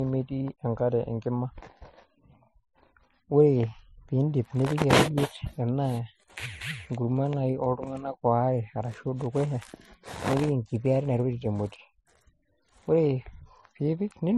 nemetii enkare enkima ore pindip nipik erijit enaa enkurma naai oltung'anak waare arashu dukuya nipik enkiti are naitorit emoti ore piipik